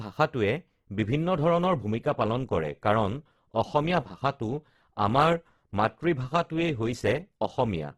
ভাষাটোৱে বিভিন্ন ধৰণৰ ভূমিকা পালন কৰে কাৰণ অসমীয়া ভাষাটো আমাৰ মাতৃভাষাটোৱেই হৈছে অসমীয়া